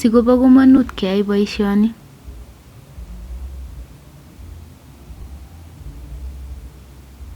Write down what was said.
sikobo kamanut keyai boisyoni